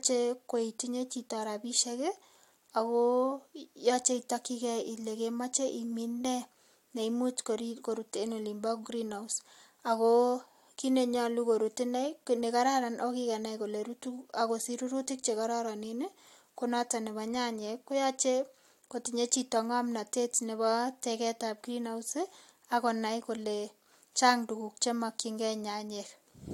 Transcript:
ko itinye chito rabishek kii ako yoche itokigee kole kemoche imin nee neimuch korut en olimbo gree house ako kit nenyolu korut inee nekararan nekikenai kole rutu ak kosich rurutik che kororone nii ko noton nebo nyanyik koyoche kotinye chito ngomnotet nebo teketab green house si ak Konai kole Chang tukuk chemokingee nyanyik